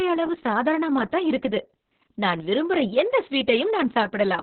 அளவு சாதாரணமாத்தான் இருக்குது. நான் விரும்புற எந்த ஸ்வீட்டையும் நான் சாப்பிடலாம்.